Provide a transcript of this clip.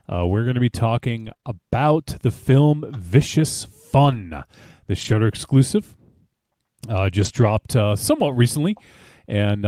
uh, we're going to be talking about the film Vicious Fun, the Shudder exclusive. Uh, just dropped uh, somewhat recently, and